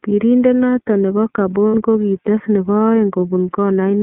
Biriindet noton nebon Gabon kokitees nebo aeng kobuun konait